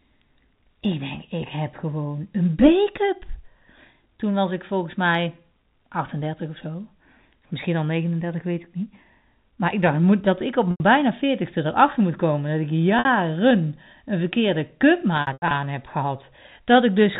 Ik denk: Ik heb gewoon een B-cup. Toen was ik volgens mij 38 of zo misschien al 39, weet ik niet. Maar ik dacht dat ik op mijn bijna 40ste erachter moet komen dat ik jaren een verkeerde cupmaat aan heb gehad. Dat ik dus